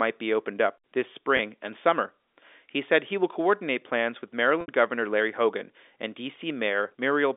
might be opened up this spring and summer. He said he will coordinate plans with Maryland Governor Larry Hogan and D.C. Mayor Muriel